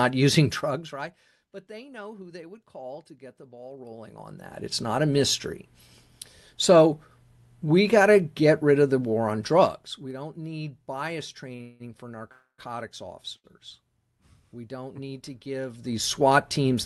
not using drugs, right? But they know who they would call to get the ball rolling on that. It's not a mystery. So, we got to get rid of the war on drugs. We don't need bias training for narcotics officers. We don't need to give these SWAT teams